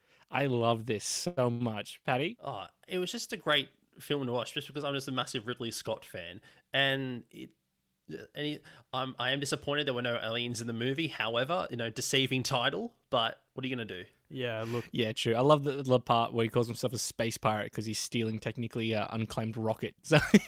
I love this so much, Patty. Oh, it was just a great film to watch, just because I'm just a massive Ridley Scott fan, and it any I'm I am disappointed there were no aliens in the movie. However, you know, deceiving title, but what are you going to do? Yeah, look. Yeah, true. I love the, the part where he calls himself a space pirate because he's stealing technically uh, unclaimed rocket. So,